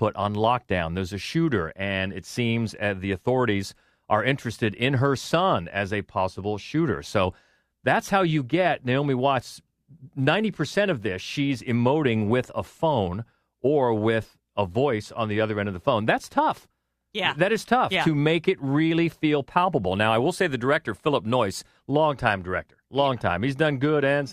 put on lockdown. There's a shooter, and it seems uh, the authorities are interested in her son as a possible shooter. So that's how you get Naomi Watts. 90% of this, she's emoting with a phone or with a voice on the other end of the phone. That's tough. Yeah. That is tough yeah. to make it really feel palpable. Now, I will say the director, Philip Noyce, longtime director, long time. He's done good and